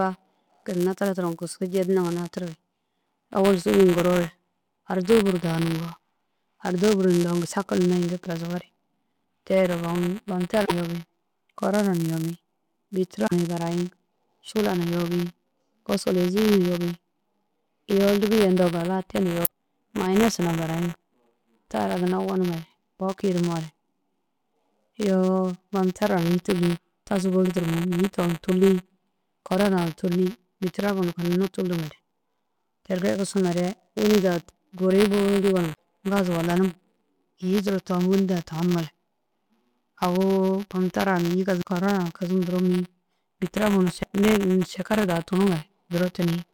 ginna tira tira ŋaru ini kisir jedintiŋa nahatirig. Ôwollu sûguu ngiroore ardôbur daha nûkar ardôbur te re yobii bompitera yobii karôda na yobi bîtirap na burayinii šila na yobi bôsol êzina yobi. Iyoo lûbiya intoo gala te na mayinas na burayinig taara ginna gonumere bo kirimoore iyoo bomutera na îyi tûli tasu bôli duro mûm îyi tom tûli kôrata na tûli bîtirapu na ginna tûli. Ti kee kisimare wîni daha guriĩ bôlu gonumare gasu walanum îyi duro tom wîni daha namoore awu bomutera na îyi kazum kôrara na kazum duro mûyi bîtirapu na šakara daha tunumare duro tunii.